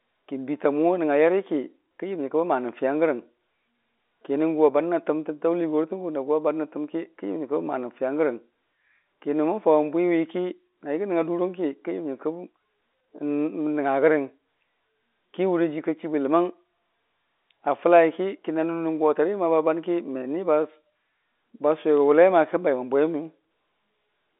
ki n'biitamʊ a nəngnga yariki kən yəm nyəriki bən maanən fiyang gərəng, ki nəngʊ aba nn a təm tətaʊ liigorii təngʊ na banən atəmki kən yəm nyəriki bən manən fiyang gərəng, ki nanʊ mən faʊ n'bwiwiki n'yəgii n'nəngnga durangki kən yəm nyəriki bən nəng nga gərəng ki wʊniijii ka chiibwi ləmang. A fəlaiki kənanʊ nəng atari ba banki məni basawe go n'wʊlai ama ki n'baimən bwemiyʊwʊng